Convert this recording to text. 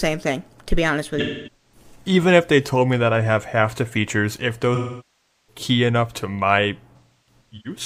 same thing, to be honest with yeah. you. Even if they told me that I have half the features, if those key enough to my use,